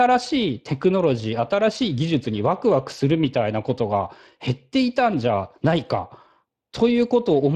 しいテクノロジー、新しい技術にワクワクするみたいなことが減っていたんじゃないか。ということを